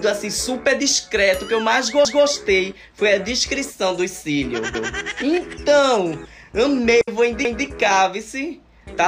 assim, super discreto. O que eu mais gostei foi a descrição dos cílios. Então, Amei, vou indicar, vice. Tá